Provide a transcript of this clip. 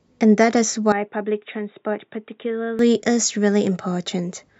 and that is why public train support particularly is really important